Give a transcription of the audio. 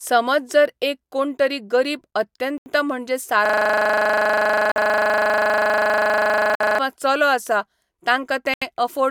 समज जर एक कोण तरी गरीब अत्यंत म्हणजे सारको किंवा चलो आसा, तांकां ते अफोर्ड